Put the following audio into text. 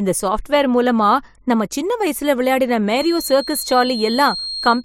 இந்த ஸாப்ட்வேர் மூலமா நாம சின்ன வயசுல விளையாடின மேரியோ, சர்க்கஸ் சார்லி எல்லாம்